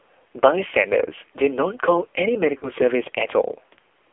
bystanders did not call any medical service at all